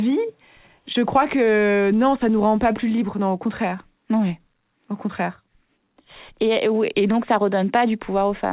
vie, je crois que non, ça nous rend pas plus libres, non, au contraire. Oui. Au contraire. Et, et donc ça redonne pas du pouvoir aux femmes.